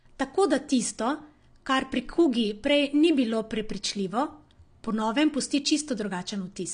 Tako da tisto, kar pri kugi prej ni bilo prepričljivo, po novem pusti čisto drugačen vtis.